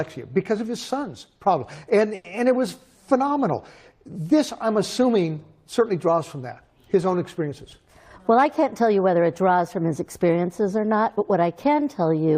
dyslexia because of his son's problem, and and it was phenomenal. This, I'm assuming, certainly draws from that his own experiences. Well, I can't tell you whether it draws from his experiences or not, but what I can tell you